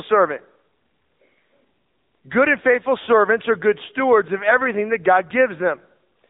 servant. Good and faithful servants are good stewards of everything that God gives them.